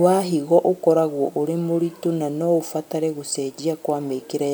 wa higo ũkoragwo ũrĩ mũritũ na noũbatare gũcenjia kwa mĩkĩre